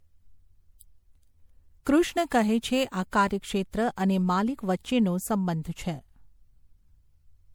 કૃષ્ણ કહે છે આ કાર્યક્ષેત્ર અને માલિક વચ્ચેનો સંબંધ છે.